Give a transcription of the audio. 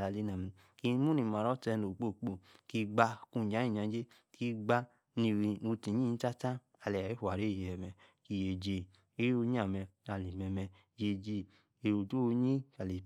alalayla mee Ki-muni-marror stahi kposi kposi, ki-gba ijajay-jay, ki-gba-nusti waan staa staa ala-igude-yee-mer, yeji-oyi-amer alimer-mer Jesi kali